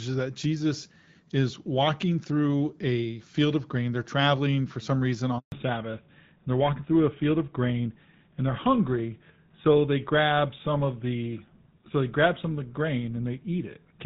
is that Jesus is walking through a field of grain. They're traveling for some reason on Sabbath, and they're walking through a field of grain and they're hungry, so they grab some of the so they grab some of the grain and they eat it.